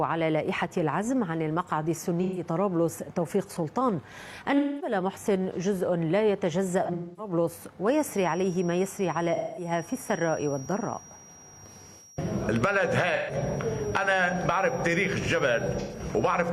على لائحة العزم عن المقعد السني طرابلس توفيق سلطان أن محسن جزء لا يتجزأ من طرابلس ويسري عليه ما يسري على أهلها في السراء والضراء البلد هيك انا بعرف تاريخ الجبل وبعرف